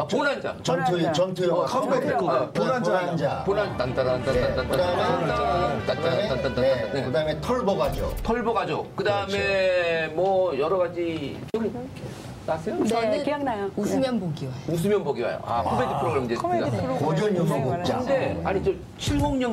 보난자. 전투 전투 영 컴뱃 듣고 보난자. 보난 딴따란딴딴딴딴딴딴딴딴딴. 그다음에 털보 가족. 털보 가족. 그다음에 뭐 여러 가지 기억이 났어요? 네, 기억나요. 네. 웃으면 보기 와요. 웃으면 보기 와요. 아, 네. 코미디 프로그램 이제. 코미디 프로그램. 고전 요소 극장. 근데 아니 저7 0년